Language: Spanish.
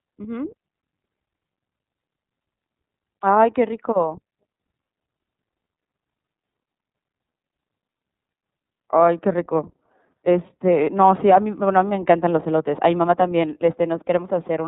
ujú. Ay, qué rico. Ay, qué rico. Este, no, sí, a mí, bueno, a mí me encantan los elotes. A mi mamá también, este, nos queremos hacer